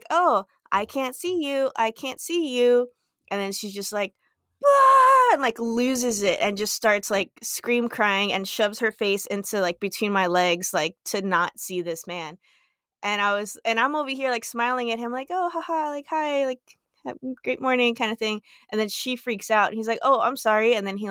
oh, I can't see you, I can't see you, and then she's just like, ah! and like loses it and just starts like scream crying and shoves her face into like between my legs like to not see this man and i was and i'm over here like smiling at him like oh haha like hi like have a great morning kind of thing and then she freaks out and he's like oh i'm sorry and then he